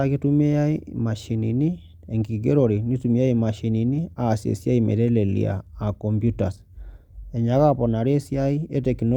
kitumiai imashinini tenkigerore nitumiai imashinini aasie esiai metelelia aa computers inyiaka aponari esiai e